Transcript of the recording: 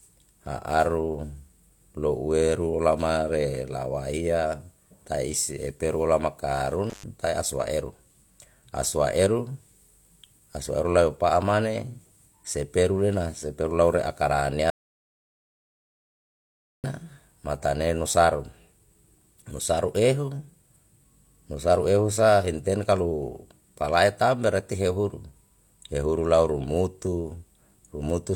ha'aru lou eru lama re lawaiya taisi eperu lama karung tae aswa eru aswa eru law pa'a mane seperu lena seperu law re aka ra'a nearu na matane nusaru nusaru ehu nusaru ehu sa hinten kalu palahe tam berati hehuru hehuru lau rumutu rumutu